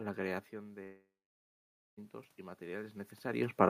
la creación de recintos y materiales necesarios para dichos